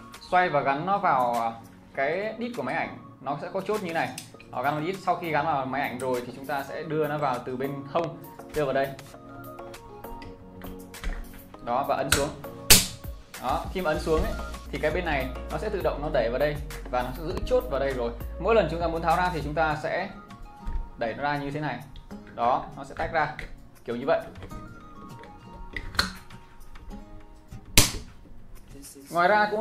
xoay và gắn nó vào à, cái đít của máy ảnh nó sẽ có chốt như này nó gắn vào đít sau khi gắn vào máy ảnh rồi thì chúng ta sẽ đưa nó vào từ bên hông đưa vào đây đó và ấn xuống đó khi mà ấn xuống ấy thì cái bên này nó sẽ tự động nó đẩy vào đây và nó sẽ giữ chốt vào đây rồi mỗi lần chúng ta muốn tháo ra thì chúng ta sẽ đẩy nó ra như thế này đó nó sẽ tách ra kiểu như vậy ngoài ra cũng